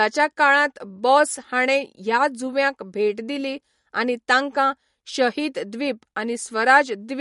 काळांत बोस हाणें ह्या जुंव्यांक भेट दिली आनी तांकां 'शहीद द्वीप' आनी 'स्वराज द्वीप'